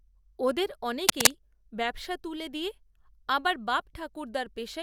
ওদের, অনেকেই ব্যবসা তুলে দিয়ে, আবার বাপঠাকুর্দ্দার পেশায়